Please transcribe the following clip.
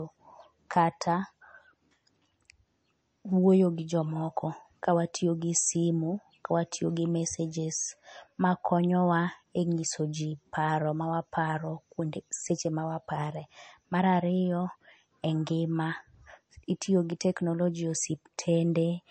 kata wuoyo gi jomoko ka watiyo gi simu ka watiyo gi messages. Ma konyowa e nyiso jii paro ma waparo seche ma wapare. Mar ariyo e ngima ,itiyo gi teknoloji e osiptende